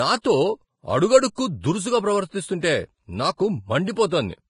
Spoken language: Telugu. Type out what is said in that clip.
నాతో అడుగడుక్కు దురుసుగా ప్రవర్తిస్తుంటే నాకు మండిపోతోంది.